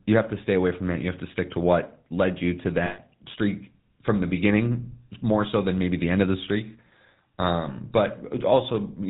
You have to stay away from that. You have to stick to what led you to that streak from the beginning, more so than maybe the end of the streak. Um, but also, you